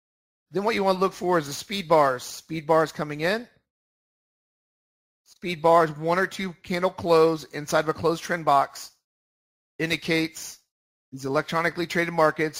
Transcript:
Then what you want to look for is the speed bars. Speed bars coming in. Speed bars, one or two candle close inside of a closed trend box indicates these electronically traded markets